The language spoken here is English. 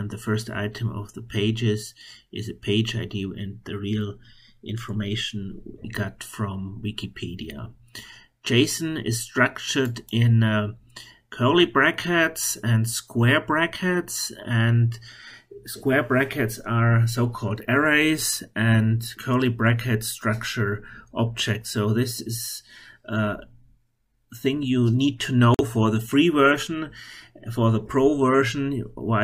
and the first item of the pages is a page ID and the real information we got from Wikipedia. JSON is structured in uh, curly brackets and square brackets and square brackets are so-called arrays and curly bracket structure objects. So this is a thing you need to know for the free version. For the pro version, while